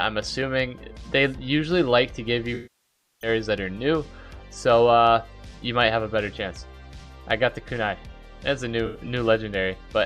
I'm assuming they usually like to give legendaries that are new, so uh, you might have a better chance. I got the kunai. That's a new new legendary. But